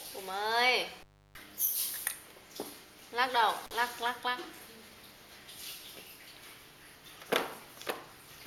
Bùm ơi Lắc đầu, lắc, lắc, lắc